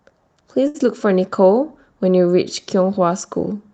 Please Look For Nikko when YOU REACH Kong Hwa School